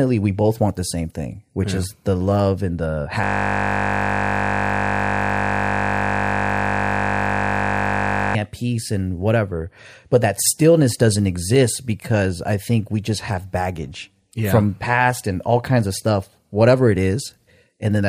we both want the same thing, which is the love and the at peace and whatever. But that stillness doesn't exist because I think we just have baggage yeah. from past and all kinds of stuff, whatever it is. And then the